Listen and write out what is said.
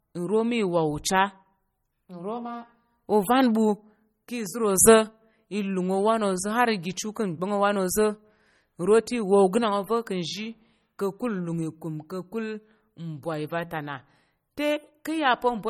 nro ma iwa ucha nro ma ovan ɓu ka̱ izər oza̱ i lung owan oza̱ har iga chu ka̱ bang owan oza̱ nro te iwa ogənang oza̱ ka̱ nzhi ka̱kul nlung i kung kakul mbwai va̱ta na te ka̱ ya pa̱ mbwai